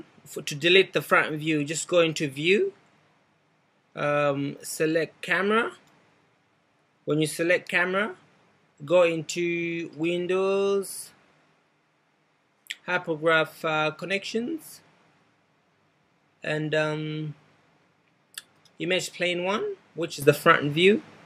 for, to delete the front view, just go into view, um, select camera. When you select camera, go into Windows, hypergraph uh, connections, and um, image plane one, which is the front view,